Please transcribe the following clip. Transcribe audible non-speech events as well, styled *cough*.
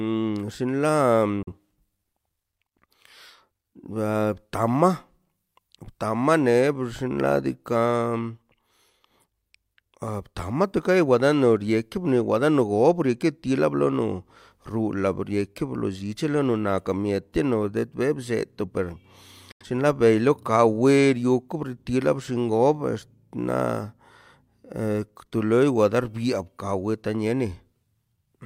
Um xinla, da tama, tama bneb xinladika, *hesitation* tuwona lona logo la brika tielo na brano rula brieto lo llichi lono la ka mieti no lo det blle to per xin lo belo ka a werio kubritio na bxo obex na tu loi wa dar bia ka weta niene